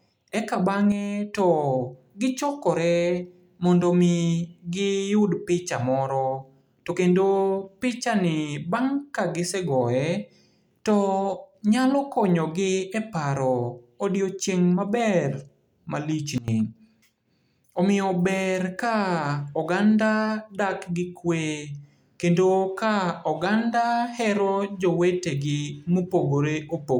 eka bang'e to gichokore mondo mi giyud picha moro, to kendo pichani bang' ka gisegoye to nyalo konyogi e paro odiochieng' maber malichni. Omiyo ber ka oganda dak gi kwe, kendo ka oganda hero jowetegi mopogore